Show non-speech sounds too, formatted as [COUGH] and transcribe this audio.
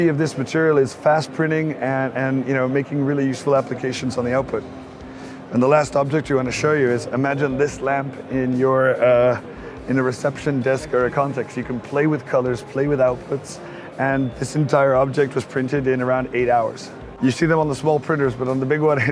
of this material is fast printing and, and you know, making really useful applications on the output. And the last object we want to show you is imagine this lamp in your uh, in a reception desk or a context. You can play with colors, play with outputs, and this entire object was printed in around eight hours. You see them on the small printers, but on the big one, [LAUGHS] it,